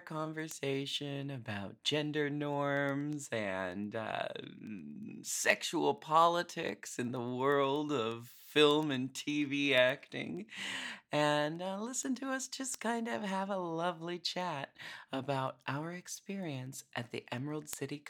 conversation about gender norms and uh, sexual politics in the world of film and TV acting. And uh, listen to us just kind of have a lovely chat about our experience at the Emerald City